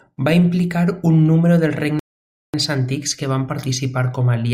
Va implicar un número dels regnes antics que van participar com